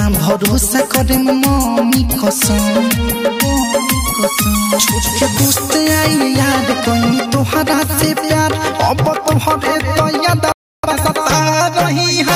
ना भरोसा करें मम्मी कसम के दोस्त आई यार कहीं तोहरा से प्यार अब तोहरे तो यादवा सता रही है